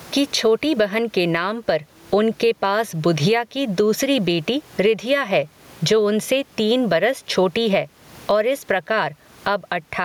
कि छोटी बहन के नाम पर, उनके पास बुधिया की दूसरी बेटी, रिधिया है, जो उनसे तीन बरस छोटी है, और इस प्रकार, अब अठारह